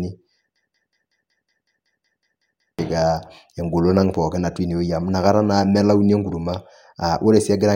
nekipir a engolon ang atua ine wueji amu inakata naa melayuni enkurma . Aa ore ake egira